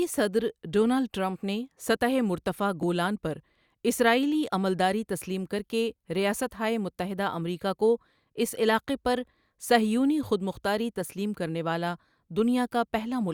صدر Donald Trump نے سطح مرتفع گولان پر اسرائیلی عملداری تسلیم کر کے ریاستہائے متحدہ امریکا کو اس علاقے پر صہیونی خود مختاری تسلیم کرنے والا دنیا کا پہلا